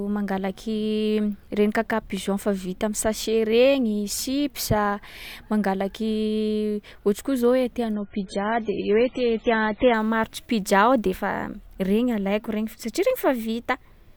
mangalaky reny cacapigeon fa vita am’sachet regny, chips a. Mangalaky ohatry koa zao hoe te hanao pizza de hoe te- te ha- te hamarotry pizza aho de fa regny alaiko regny, fa satria regny fa vita.